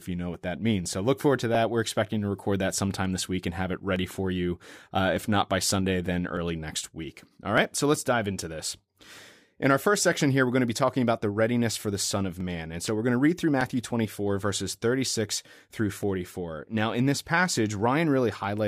if you know what that means. So look forward to that. We're expecting to record that sometime this week and have it ready for you. Uh, if not by Sunday, then early next week. All right, so let's dive into this. In our first section here, we're going to be talking about the readiness for the Son of Man. And so we're going to read through Matthew 24, verses 36 through 44. Now, in this passage, Ryan really highlighted